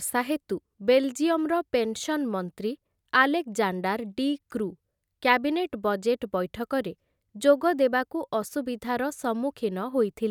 ବର୍ଷା ହେତୁ ବେଲ୍‌ଜିୟମ୍‌ର ପେନ୍‌ସନ୍ ମନ୍ତ୍ରୀ Alexander De Croo, cabinet budget ବୈଠକରେ ଯୋଗଦେବାକୁ ଅସୁବିଧାର ସମ୍ମୁଖୀନ ହୋଇଥିଲେ